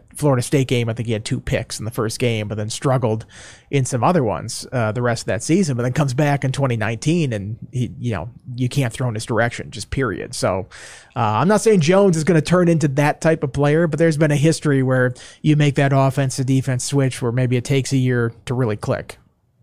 Florida State game. I think he had two picks in the first game, but then struggled in some other ones uh, the rest of that season. But then comes back in 2019, and he, you know, you can't throw in his direction, just period. So uh, I'm not saying Jones is going to turn into that type of player, but there's been a history where you make that offense to defense switch where maybe it takes a year to really click